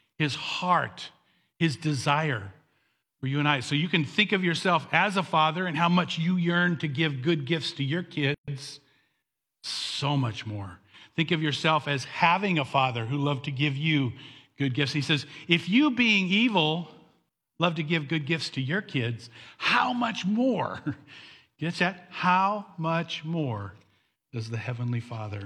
his heart, his desire for you and I. So you can think of yourself as a father and how much you yearn to give good gifts to your kids. So much more. Think of yourself as having a father who loved to give you good gifts. He says, If you being evil, love to give good gifts to your kids, how much more? Get that? How much more does the Heavenly Father